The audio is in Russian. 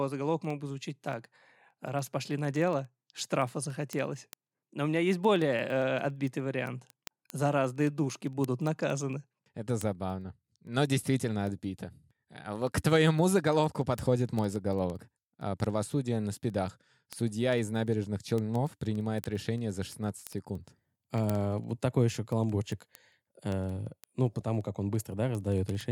заголовок мог бы звучить так. Раз пошли на дело, штрафа захотелось. Но у меня есть более э, отбитый вариант. Заразные душки будут наказаны. Это забавно. Но действительно отбито. А к твоему заголовку подходит мой заголовок. А, Правосудие на спидах. Судья из набережных Челнов принимает решение за 16 секунд. А, вот такой еще каламбурчик. А, ну, потому как он быстро, да, раздает решение.